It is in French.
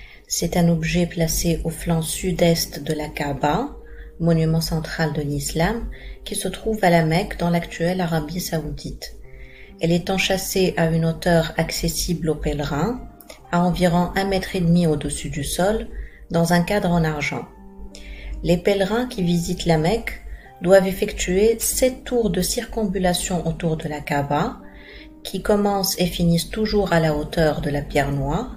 C'est un objet placé au flanc sud-est de la Kaaba, monument central de l'islam, qui se trouve à la Mecque dans l'actuelle Arabie saoudite. Elle est enchâssée à une hauteur accessible aux pèlerins, à environ un mètre et demi au-dessus du sol, dans un cadre en argent. Les pèlerins qui visitent la Mecque doivent effectuer sept tours de circumambulation autour de la Kaaba qui commencent et finissent toujours à la hauteur de la pierre noire.